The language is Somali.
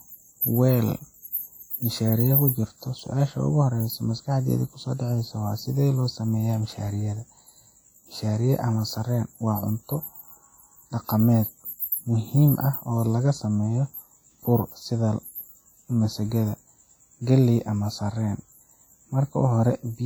weel mashaariyo kujirto, su’aasha ugu horreysa ee maskaxda ku soo dhacda waa: sidee loo sameyaa mashariyada? mashariyada ama sarreen waa cunto dhaqameed muhiim ah oo laga sameeyo bur sida bur masago, galley ama sarreen. Marka hore,